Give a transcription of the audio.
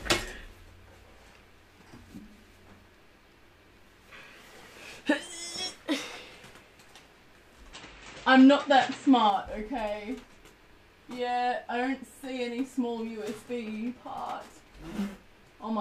I'm not that smart, okay? Yeah, I don't see any small USB part. Oh my